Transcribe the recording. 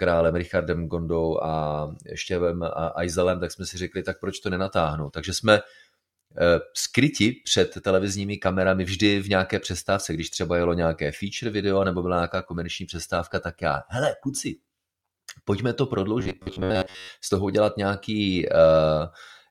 Králem, Richardem Gondou a Štěvem a Aizelem, tak jsme si řekli, tak proč to nenatáhnout. Takže jsme Eh, skryti před televizními kamerami vždy v nějaké přestávce, když třeba jelo nějaké feature video nebo byla nějaká komerční přestávka, tak já, hele, kuci, pojďme to prodloužit, pojďme z toho udělat nějaký uh,